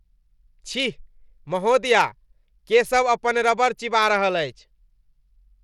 छी ! महोदया, केशव अपन रबड़ चिबा रहल अछि।